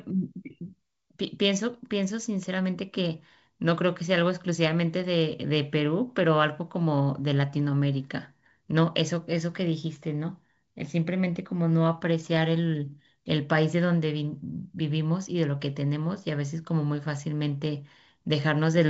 mm, pi- pienso, pienso sinceramente que no creo que sea algo exclusivamente de, de Perú, pero algo como de Latinoamérica. No, eso, eso que dijiste, ¿no? El simplemente como no apreciar el, el país de donde vi- vivimos y de lo que tenemos, y a veces como muy fácilmente dejarnos